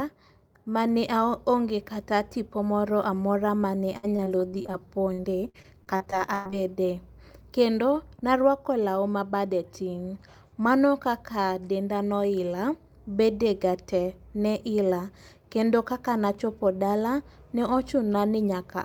mane ao onge kata tipo moramora mane anyalo dhi aponde kata abede. Kendo narwako law ma bade tin mano kaka denda noila bede ga tee ne ila kendo kaka nachopo dala ne ochuna ni nyaka